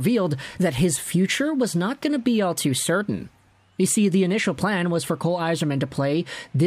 revealed that his future was not going to be all too certain. You see, the initial plan was for Cole Eiserman to play this